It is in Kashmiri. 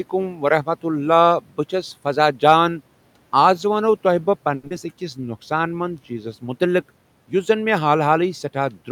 عليكم ورحمة الله بہٕ چھس فضا جان تہٕ آز ونہو تۄہہِ بہٕ پنٕنِس أکِس نۄقصان منٛد چیٖزس مُتعلق یُس زن مےٚ حالہٕ حالٕے سٮ۪ٹھاہ درٛوگ